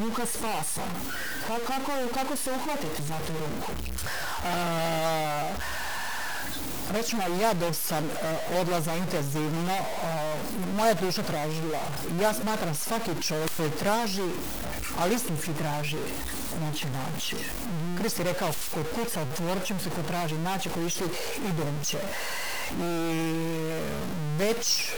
ruka spasa. Kako, kako se uhvatite za tu ruku? A, rećemo, ja dok sam e, odlaza intenzivno, a, moja duša tražila. Ja smatram svaki čovjek koji traži, ali istinski traži, on će naći. Mm-hmm. Kristi rekao, ko kuca, otvorit se, ko traži, naće, ko išti i dobit će. I već